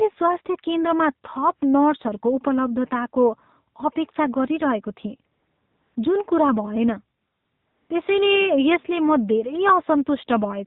स्वास्थ्य केन्द्रमा थप नर्सहरूको उपलब्धताको अपेक्षा गरिरहेको थिएँ जुन कुरा भएन, त्यसैले यसले म धेरै असन्तुष्ट भएको